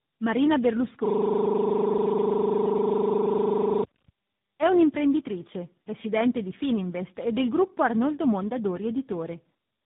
Marina Berlusconi, È un'imprenditrice, presidente di Fininvest e del gruppo Arnoldo Mondadori Editore.